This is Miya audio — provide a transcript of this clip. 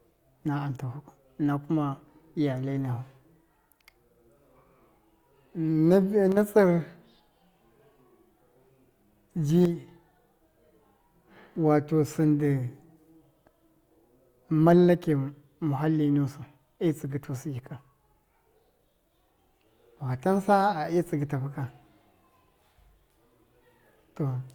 Ina antafu ina kuma iyale nifu na tsɨr ji wato sɨndi mallake mahallɨ nusɨ etsɨgɨ tusɨ jika, fatansa a e, tsɨgɨ tafu ka to